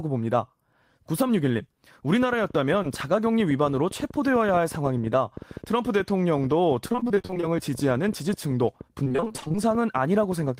봅니다. 9361님, 우리나라였다면 자가격리 위반으로 체포되어야 할 상황입니다. 트럼프 대통령도 트럼프 대통령을 지지하는 지지층도 분명 정상은 아니라고 생각됩니다.